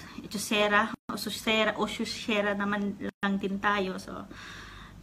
ito sera o Susera o Susera naman lang din tayo. So,